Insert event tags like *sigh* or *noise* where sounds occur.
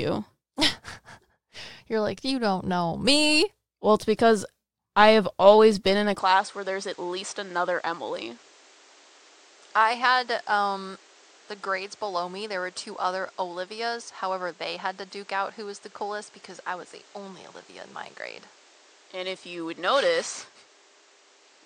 you. *laughs* You're like, you don't know me. Well, it's because I have always been in a class where there's at least another Emily. I had um the grades below me, there were two other Olivias. However, they had to duke out who was the coolest because I was the only Olivia in my grade. And if you would notice,